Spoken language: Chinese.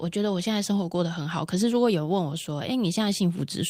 我觉得我现在生活过得很好。可是如果有问我说，哎，你现在幸福指